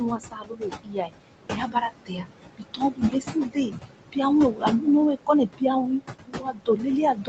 mua sa a lo bee iiiya e abara te bi tɔn bu le su dee pya nwiil o a lu nu o bee kɔ nee pya nwiil wa dɔ leele a dɔ